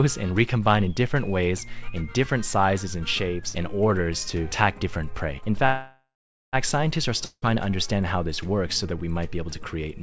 and recombine in different ways, in different sizes and shapes and orders to attack different prey. In fact, scientists are still trying to understand how this works so that we might be able to create